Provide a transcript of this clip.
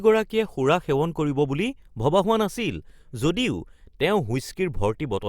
যুৱতীগৰাকীয়ে সুৰা সেৱন কৰিব বুলি ভবা হোৱা নাছিল যদিও তেওঁ হুইস্কিৰ ভৰ্তি বটল